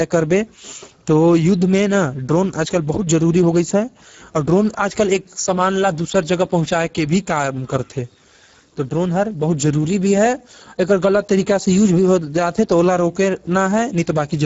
है सबके पता